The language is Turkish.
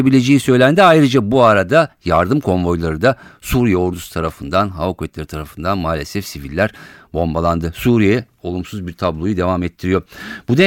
sürebileceği söylendi. Ayrıca bu arada yardım konvoyları da Suriye ordusu tarafından, hava kuvvetleri tarafından maalesef siviller bombalandı. Suriye olumsuz bir tabloyu devam ettiriyor. Bu